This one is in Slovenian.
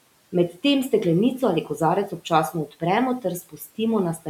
Medtem steklenico ali kozarec občasno odpremo ter spustimo